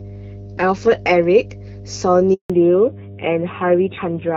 Alfred Eric Sonny Liew and Harichandra